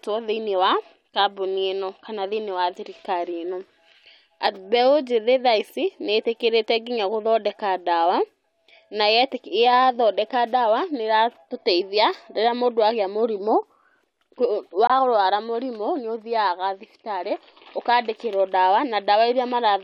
thĩinĩ wa kambuni ĩno kana thĩinĩ wa thirikari ĩno, mbeũ njĩthĩ thaa ici nĩĩtĩkĩrĩte nginya gũthondeka ndawa na yathondeka ndawa nĩratũteithia rĩrĩa mũndũ wagĩa mũrimũ, warũara mũrimũ nĩũthiaga thibitarĩ ũkandĩkĩrwa ndawa na ndwa iria